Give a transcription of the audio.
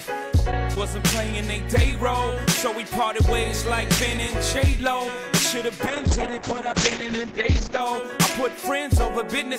Wasn't playing they day role, so we parted ways like Ben and J-Lo. Should have been did it, but I've been in the days though. I put friends over business